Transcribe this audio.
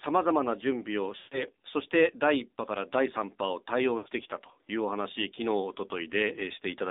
さまざまな準備をしてそして第1波から第3波を対応てきたというお話昨日おとといで、えー、していただ